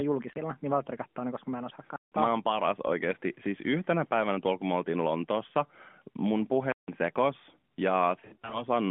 julkisilla, niin Valtteri katsoo ne, koska mä en osaa katsoa. Mä oon paras oikeasti. Siis yhtenä päivänä tuolla, kun me oltiin Lontoossa, mun puhelin sekos ja sit mä en osannut